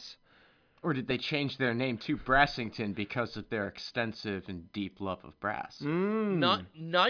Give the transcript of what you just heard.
Or did they change their name to Brassington because of their extensive and deep love of brass? Mm. Not